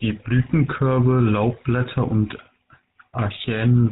Die Blütenkörbe, Laubblätter und Achänen